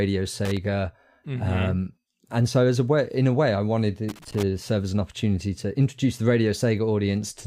Radio Sega. Mm-hmm. Um, and so as a way, in a way, I wanted it to serve as an opportunity to introduce the Radio Sega audience to